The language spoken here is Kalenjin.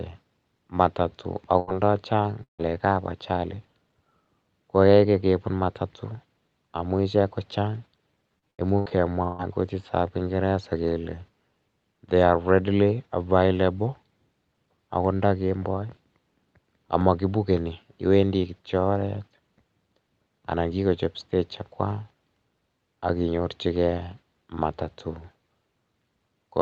matatu amuun iche kochang imuch kemwa en kutitab kingereza kele readly available Ako nda Kemboi amakibukeni iwendii kityo oret aginyorchige matatu